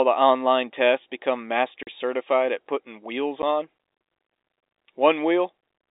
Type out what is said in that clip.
the online tests become master certified at putting wheels on. One wheel?